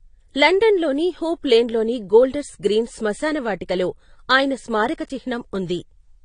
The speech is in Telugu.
లండన్లోని హూప్ లేన్లోని గోల్డర్స్ గ్రీన్ శ్మశానవాటికలో ఆయన స్మారక చిహ్నం ఉంది.